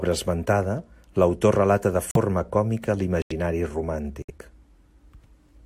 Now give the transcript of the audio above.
l'obra esmentada, l'autor relata de forma còmica l'imaginari romàntic.